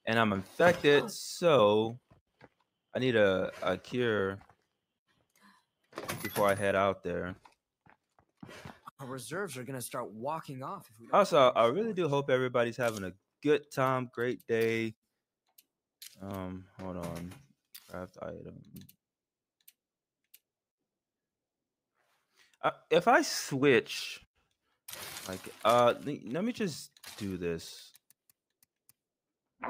I'm infected, so... I need a, a cure before I head out there. Our reserves are gonna start walking off if we Also, I really do hope everybody's having a good time, great day. Um, hold on. Craft item. Uh, if I switch, like, uh, let me just do this.